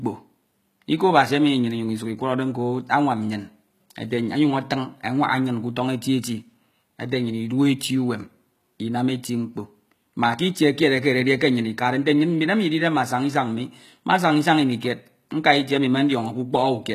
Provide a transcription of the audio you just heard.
mkpo. Ikworode nko arusam nnyan, ọnyuin̄ aton enwan̄a nnyin ke uton̄ eti eti, ete nnyin idu eti uwem, inam eti mkpo ma ke kied eke ededi eke nnyin ikade nte nnyin mbin emi idide mme asan̄a isan mi mmesann̄a isan inikie nka itie emi me ndiọn̄ọke ukpok owu kied,